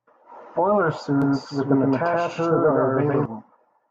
Boilersuits with an attached hood are available.